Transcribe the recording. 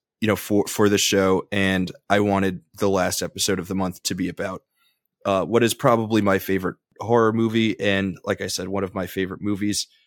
you know, for for the show, and I wanted the last episode of the month to be about uh, what is probably my favorite horror movie, and like I said, one of my favorite movies.